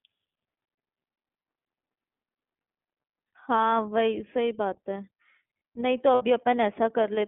हाँ वही सही बात है नहीं तो अभी अपन ऐसा कर लेते